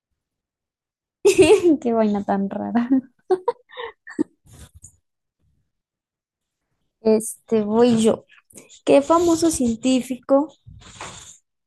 Qué vaina tan rara. Este, voy yo. ¿Qué famoso científico